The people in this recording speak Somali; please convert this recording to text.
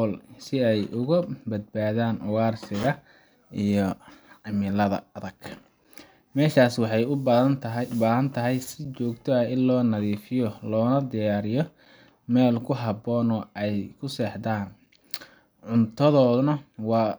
badbadaan ugaarsiga iyo cimilada adag, meeshaas waxeey ubahan tahay si joogta ah in loo nadiifiya loona diyaariyo, cuntadoodana